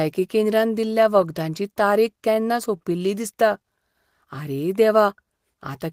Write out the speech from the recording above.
केंद्रान दिल्ल्या वखदांची तारीख केन्ना सोंपिल्ली दिसता. आरे देवा, आतां